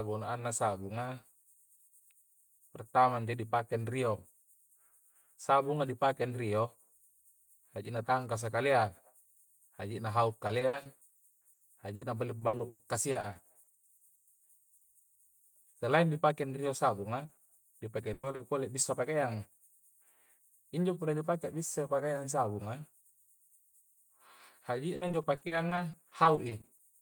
kagunanna sabunga' retang'mandi dipakai anrio' sabunga dipakai anrio' haji' na tangkasa'i kalea haji na hau' kalea haji'na pole pallu' pakkasia'a salaing di pakai anrio' sabunga, dipakai toto'i pole bissa' pakeang injo punna dipakai bissa' pakeanga bissa sabunga' haji'na injo pakeanga hau'i